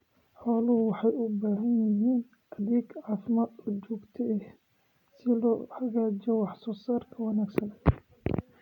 Xooluhu waxay u baahan yihiin adeeg caafimaad oo joogto ah si loo xaqiijiyo wax soo saar wanaagsan.